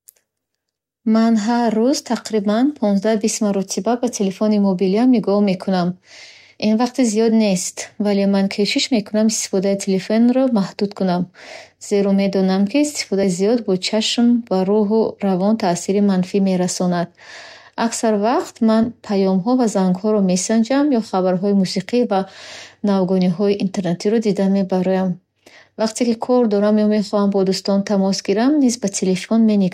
Ман ҳар рӯз тақрибан понздаҳ-бист маротиба ба телефони мобилиам нигоҳ мекунам. Ин вақти зиёд нест, вале ман кӯшиш мекунам истифодаи телефонро маҳдуд кунам, зеро медонам, ки истифодаи зиёд ба чашм ва руҳу равон таъсири манфӣ мерасонад. Аксар вақт ман паёмҳо ва зангҳоро месанҷам, ё хабарҳои муҳим ва навгониҳои интернетиро дида мебароям. Вақте ки кор дорам ё мехоҳам бо дӯстон тамос гирам, низ ба телефон